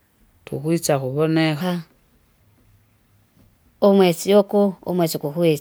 tukwisa kuvoneka. Umwesi uku, umwesi ukukwisa,